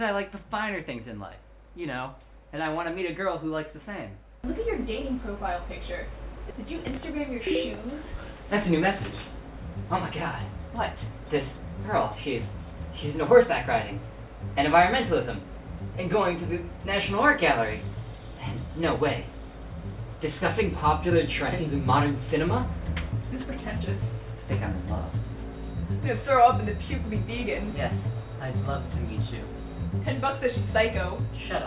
I like the finer things in life, you know, and I want to meet a girl who likes the same. Look at your dating profile picture. Did you Instagram your shoes? That's a new message. Oh my god. What? This girl, she's she's into horseback riding and environmentalism and going to the National Art Gallery. No way. Discussing popular trends in modern cinema? This is pretentious. I think I'm in love. I'm gonna throw up and the puke will be vegan. Yes, I'd love to meet you. Ten bucks says she's psycho. Shut